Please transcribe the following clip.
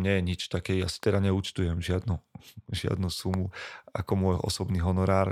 nie je nič také, ja si teda neúčtujem žiadnu, žiadnu sumu ako môj osobný honorár,